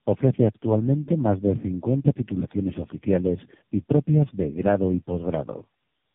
Ofrece actualmente más de cincuenta titulaciones oficiales y propias de grado y posgrado.